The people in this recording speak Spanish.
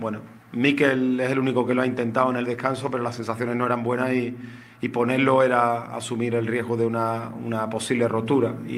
bueno, Mikel es el único que lo ha intentado en el descanso, pero las sensaciones no eran buenas y, y ponerlo era asumir el riesgo de una, una, posible rotura. Y